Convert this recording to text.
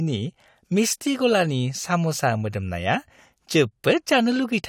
मिस्टि-गलानि साम'सा मोदोमनाया जोबोद जानो लुगैथाव।